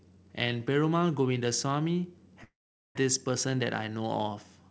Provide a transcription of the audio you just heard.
and Perumal Govindaswamy has this person that I know of